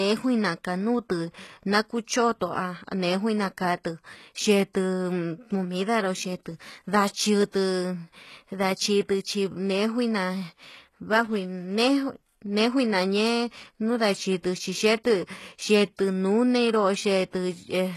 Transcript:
nenjuina kanutu, nakuchoto ha nejuina katuu xhetuu comidanrú xhetuu ndachiutu ndachito chinee, njuina bajuu ine'e ño'o ñenjuina ñe'e nunda chutu xhixhetu xhetuu nuneró xhetuu